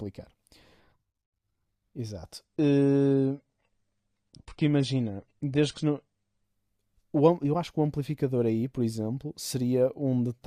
implicar. Exato. Uh, porque imagina, desde que não, o, eu acho que o amplificador aí, por exemplo, seria um